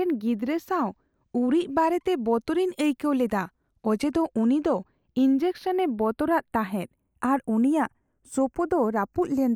ᱜᱤᱫᱽᱨᱟᱹ ᱥᱟᱵ ᱩᱨᱤᱡ ᱵᱟᱨᱮᱛᱮ ᱵᱚᱛᱚᱨᱤᱧ ᱟᱹᱭᱠᱟᱹᱣ ᱞᱮᱫᱟ ᱚᱡᱮᱫᱚ ᱩᱱᱤ ᱫᱚ ᱤᱱᱡᱮᱠᱥᱚᱱ ᱮ ᱵᱚᱛᱚᱨᱟᱫ ᱛᱟᱦᱮᱸᱫ ᱟᱨ ᱩᱱᱤᱭᱟᱜ ᱥᱳᱯᱳ ᱫᱚ ᱨᱟᱹᱯᱩᱫ ᱞᱮᱱ